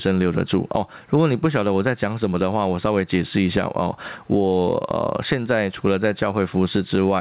生留得住哦。如果你不晓得我在讲什么的话，我稍微解释一下哦。我呃，现在除了在教会服事之外，